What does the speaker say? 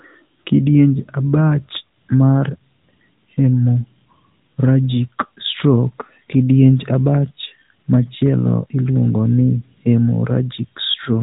Kidienj abach mar 'hemorrhagic stroke'. Kidienj abach machielo iluongo ni 'hemorrhagic stroke'.